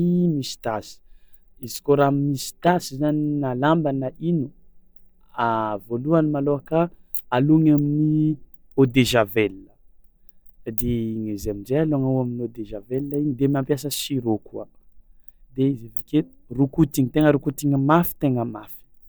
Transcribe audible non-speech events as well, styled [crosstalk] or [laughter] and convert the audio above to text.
misy tasy, izy kôa raha misy tasy zany na lamba na ino [hesitation] voalohany malôhaka alogny amin'ny eau de javel de igny izy amin-jay alogna ao amin'ny eau de javel igny de mampiasa sur'eau koa de izy avy ake rokotigny tegna rokotigny mafy tegna mafy mahafaka